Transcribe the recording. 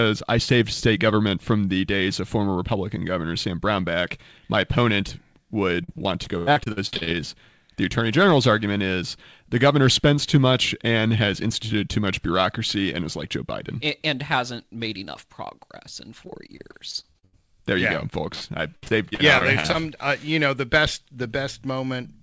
says, I saved state government from the days of former Republican Governor Sam Brownback. My opponent would want to go back to those days. The Attorney General's argument is the governor spends too much and has instituted too much bureaucracy and is like Joe Biden. And hasn't made enough progress in four years. There you yeah. go, folks. I saved you. yeah, there's some. Uh, you know, the best the best moment